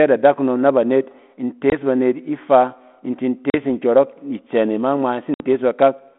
adakunom na banet, in tees banet ifaa in tin tees nkyↄrↄk icɛn e ma ngma. In tsin tees bakak